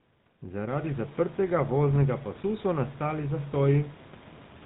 Zaradi zaprtega voznega pasu so nastajali zastoji.